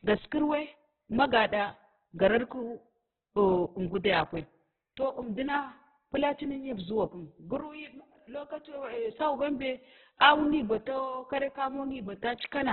gaskir wai ma ga ɗa ga rar ku, əmgudiya kwan, to əmduna pulacin yee əbzuwu pum, guruyi lokacu bee sau bembe awun ni bato kari kamong ni batau əekana,